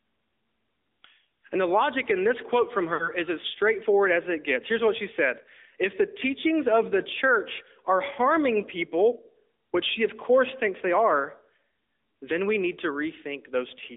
And the logic in this quote from her is as straightforward as it gets. Here's what she said If the teachings of the church are harming people, which she of course thinks they are, then we need to rethink those